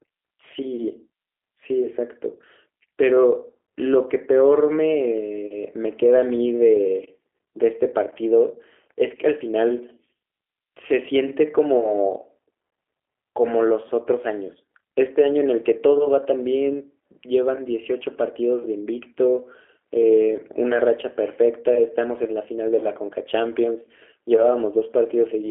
Sí, sí, exacto. Pero lo que peor me, me queda a mí de, de este partido es que al final se siente como como los otros años. Este año en el que todo va tan bien, llevan 18 partidos de invicto, eh, una racha perfecta, estamos en la final de la Conca Champions, llevábamos dos partidos seguidos